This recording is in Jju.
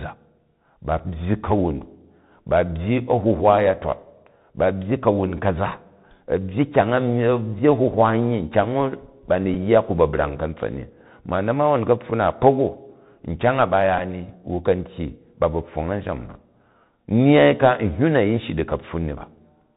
ba byyi karom, ba byyi ahuhwa ya tot, ba byyi kawun kaza, a byyi kyang a a byyi ahuhwa a̱nyyi kyang u ba ni yya ku ba brang kantson ni. Ma na̱mawo kapfun na, akpok u, nkyang a ba ya ni wu kan tyyi ba bvo pfong anshan ba. Nnyyai. ka nhwu na yin shyi di ka̱ptun ni ba,